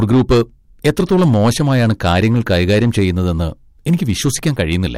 Group എത്രത്തോളം മോശമായാണ് കാര്യങ്ങൾ കൈകാര്യം ചെയ്യുന്നതെന്ന് എനിക്ക് വിശ്വസിക്കാൻ കഴിയുന്നില്ല.